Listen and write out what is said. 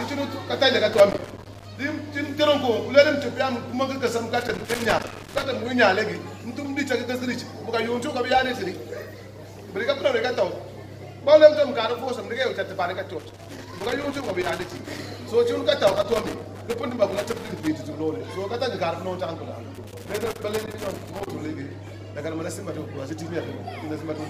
tichino katai daka twami dim tin teronko ulele mtopia mkuma ka kasam ka tem tenya ngata mwenya legi ntum ndi chake kasrich buka yonto ka biyane tiri brika pro reka taw bale mtem ka ro fosam ndike uta te pare ka tot buka yonto ka biyane chi so chun ka taw ka twami ke pondi ba kula tepling bit tu lole so kata ka ro no tangu la le no pale mnyo moto legi dakara mara sima to kwa sitimia ndi sima to